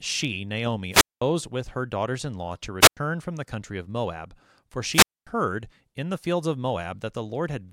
she, Naomi, arose with her daughters in law to return from the country of Moab, for she heard in the fields of Moab that the Lord had